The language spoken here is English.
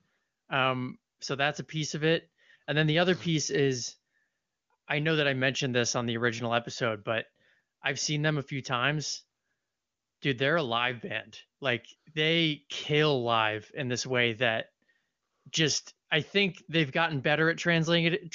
Um, so that's a piece of it, and then the other piece is, I know that I mentioned this on the original episode, but I've seen them a few times, dude, they're a live band. Like they kill live in this way that just I think they've gotten better at translating it